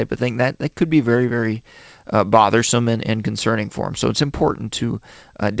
type of thing, that, that could be very, very uh, bothersome and, and concerning for them. So it's important to uh,